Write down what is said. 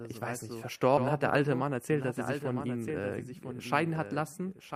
so weißt du, ich weiß nicht, verstorben Und dann hat der alte Mann erzählt, dass sie sich von ihm äh, scheiden hat lassen